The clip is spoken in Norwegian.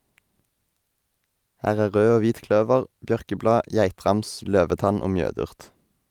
Her er rød og hvit kløver, bjørkeblad, geitrams, løvetann og mjødurt.